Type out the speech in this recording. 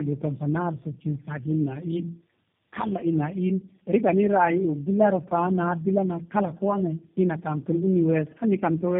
gəə to̱msa na'rəssə kinskáá kin ina á iin. Kala ina a iin, riak ni ra'á i og bilarə paa na billa na kala ko̱o̱ anaya ina kamtən uni we̱e̱s. anni kamtə